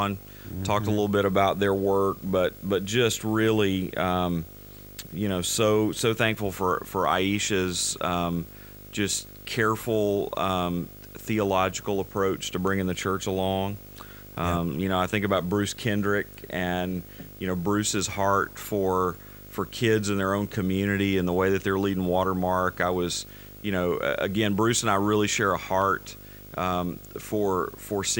mm-hmm. talked a mm-hmm. little bit about their work, but but just really, um, you know, so so thankful for for Aisha's um, just careful um, theological approach to bringing the church along. Yeah. Um, you know, I think about Bruce Kendrick and you know Bruce's heart for for kids in their own community and the way that they're leading Watermark. I was you know, again, Bruce and I really share a heart um, for for